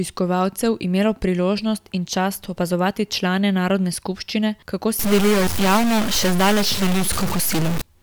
obiskovalcev imelo priložnost in čast opazovati člane narodne skupščine, kako si delijo javno, še zdaleč ne ljudsko kosilo.